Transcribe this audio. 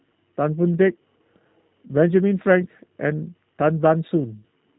Tan Boon Teik Benjamin Frank and Tan Ban Soon